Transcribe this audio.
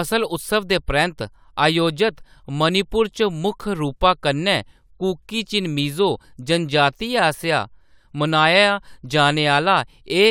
फसल उत्सव दे परैंत्त आयोजत, मणिपुर च मुक्ख रूपा कन्ने कुकी-चिन-मिज़ो जनजातियें आसेआ मनाया जाने आह्‌‌‌ला एह्‌‌